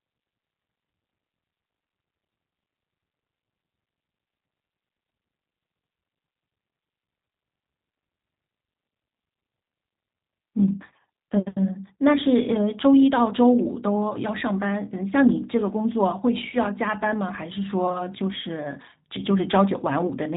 嗯，那是呃，周一到周五都要上班。嗯，像你这个工作会需要加班吗？还是说就是就就是朝九晚五的那